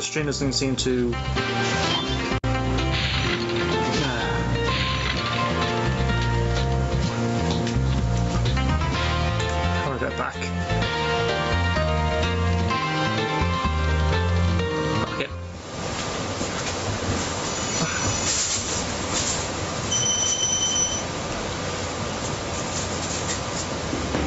stream doesn't seem to i get back. Fuck it.